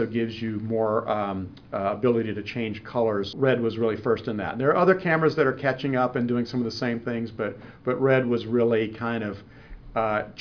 gives you more um, uh, ability to change colors. Red was really first in that. There are other cameras that are catching up and doing some of the same things, but, but Red was really kind of uh,